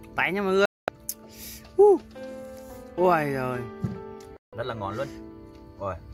tay nha mọi người Ui rồi rất là ngon luôn Ui,